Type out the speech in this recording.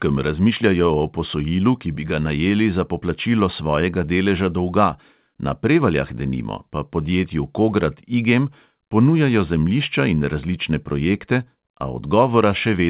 razmišljajo o posojilu, ki bi ga najeli za poplačilo svojega deleža dolga, na prevaljah denimo pa podjetju kograd igem ponujajo zemljišča in različne projekte, a dogovora še